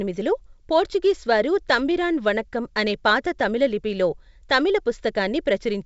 ఎనిమిదిలో, పోర్చుగీస్ వారు తంబిరాన్ వణక్కం అనే పాత తమిళ లిపిలో తమిళ పుస్తకాన్ని ప్రచురించారు,